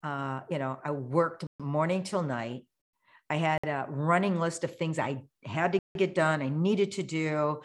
uh, you know i worked morning till night i had a running list of things i had to get done i needed to do